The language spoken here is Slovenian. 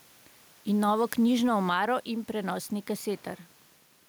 In novo knjižno omaro in prenosni kasetar.